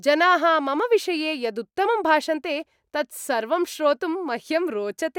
जनाः मम विषये यदुत्तमं भाषन्ते तत्सर्वं श्रोतुम् मह्यं रोचते।